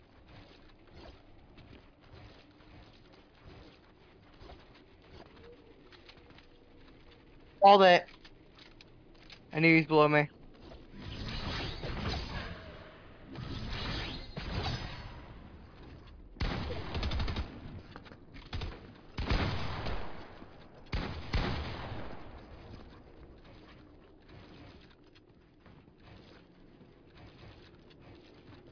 All that. I knew he was below me.